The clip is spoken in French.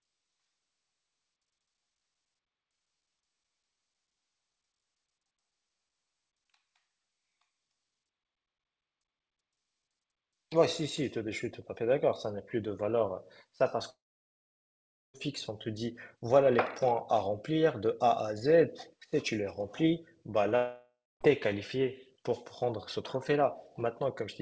Ouais, si, si, tout- je suis tout à fait d'accord. Ça n'a plus de valeur. Ça, parce qu'il fixe. On te dit, voilà les points à remplir de A à Z. Si tu les remplis, bah t'es qualifié pour prendre ce trophée-là. Maintenant, comme je t'ai